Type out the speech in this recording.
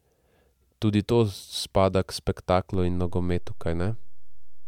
Tudi to spada k spektaklu in nogometu, kajne?